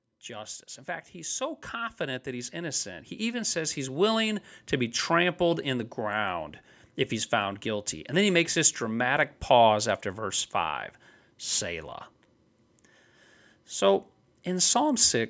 justice. In fact, he's so confident that he's innocent, he even says he's willing to be trampled in the ground if he's found guilty. And then he makes this dramatic pause after verse 5 Selah. So in Psalm 6,